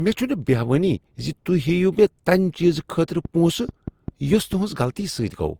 مےٚ چھنہٕ بیہوانٕے ز تُہۍ ہیٚیو مےٚ تَمہِ چیزٕ خٲطرٕ پونٛسہٕ یس تہنٛز غلطی سۭتۍ گوٚو۔